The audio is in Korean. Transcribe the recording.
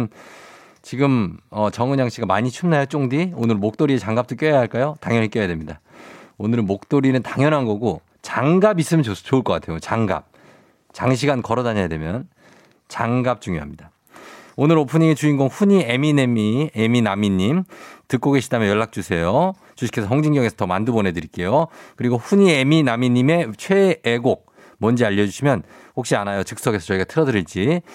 지금 어, 정은양 씨가 많이 춥나요, 쫑디? 오늘 목도리에 장갑도 껴야 할까요? 당연히 껴야 됩니다. 오늘은 목도리는 당연한 거고 장갑 있으면 좋, 좋을 것 같아요. 장갑. 장시간 걸어 다녀야 되면 장갑 중요합니다. 오늘 오프닝의 주인공 훈이 에미네미 에미나미님 듣고 계시다면 연락 주세요. 주식회사 홍진경에서 더 만두 보내드릴게요. 그리고 훈이 에미나미님의 최애곡 뭔지 알려주시면 혹시 아나요 즉석에서 저희가 틀어드릴지